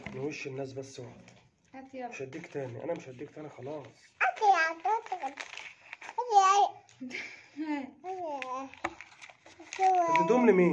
من وش الناس بس يلا مش هديك تاني انا مش هديك تاني خلاص تدوم لمين؟